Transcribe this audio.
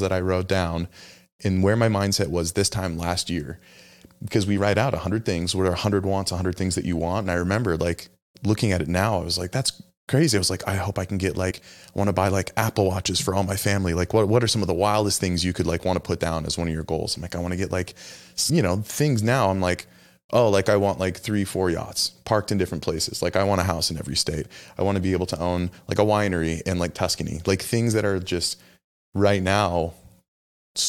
that i wrote down and where my mindset was this time last year because we write out 100 things what are 100 wants 100 things that you want and i remember like looking at it now i was like that's crazy i was like i hope i can get like i want to buy like apple watches for all my family like what, what are some of the wildest things you could like want to put down as one of your goals i'm like i want to get like you know things now i'm like oh, like I want like three, four yachts parked in different places. Like I want a house in every state. I want to be able to own like a winery in like Tuscany, like things that are just right now